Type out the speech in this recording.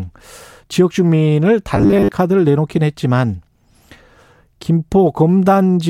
지역 주민을 달랠 카드를 내놓긴 했지만 김포 검단